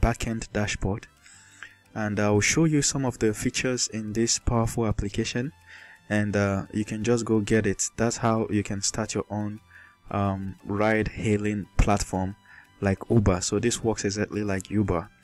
backend dashboard and I'll show you some of the features in this powerful application and uh, you can just go get it that's how you can start your own um, ride hailing platform like Uber so this works exactly like Uber